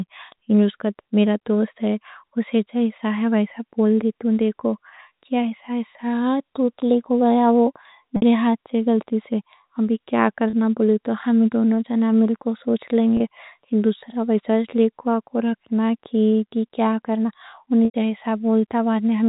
میرا دوست ہے، اسے جیسا ہے ویسا بول دیتا ہوں، دیکھو۔ ابھی کیا کرنا، بولے تو، ہم دونوں جانا، مل کو سوچ لیں گے۔ دوسرا ویسا لیک ہو، آپ کو رکھنا کی کیا کرنا؛ انہیں جیسا بولتا بانے،